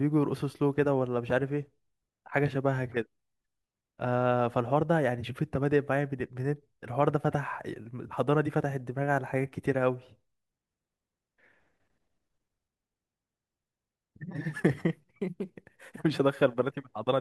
بيجوا يرقصوا سلو كده ولا مش عارف ايه حاجه شبهها كده آه فالحوار ده يعني شوف انت بادئ معايا من... من... الحوار ده فتح الحضانه دي فتحت دماغي على حاجات كتير قوي مش هدخل بناتي في الحضانه